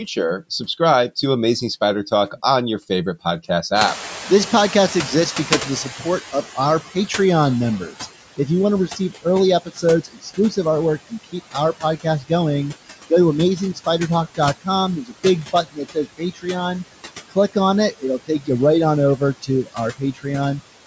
future, subscribe to Amazing Spider Talk on your favorite podcast app. This podcast exists because of the support of our Patreon members. If you want to receive early episodes, exclusive artwork, and keep our podcast going, go to amazingspidertalk.com. There's a big button that says Patreon click on it. It'll take you right on over to our Patreon.